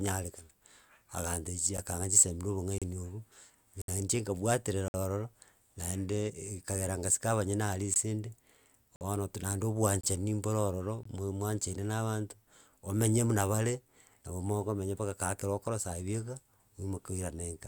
tekonyarekana agantesisi akang'aa chisemi na obong'aini obwo, na inche nkwabwaterera ororo, naende ekagera ngasika abanyene aria ase ende. Bono tu naende obwanchani mboro ororo, mwa mwanchaine na abanto, omenye muna bare, nabo mokomenya baka kaaa ekero okorosa aye bieka oimoke oirane nka.